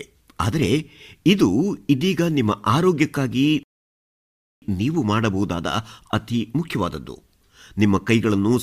ಆದರೆ ಇದು ಇದೀಗ ನಿಮ್ಮ ಆರೋಗ್ಯಕ್ಕಾಗಿ ನೀವು ಮಾಡಬಹುದಾದ ಅತಿ ಮುಖ್ಯವಾದದ್ದು ನಿಮ್ಮ ಕೈಗಳನ್ನು